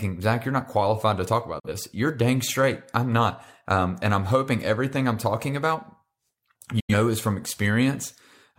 Zach, you're not qualified to talk about this. You're dang straight. I'm not. Um, and I'm hoping everything I'm talking about, you know, is from experience,